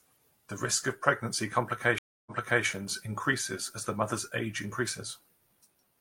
The risk of pregnancy complications increases as the mother's age increases.